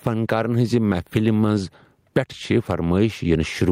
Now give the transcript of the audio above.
فنكارن ہنزِ محفِلہِ منزٕ پیٹھہٕ چھِ فرمٲیش یِنہِ شروع